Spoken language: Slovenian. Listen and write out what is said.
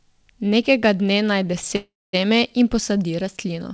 Nekega dne najde seme in posadi rastlino.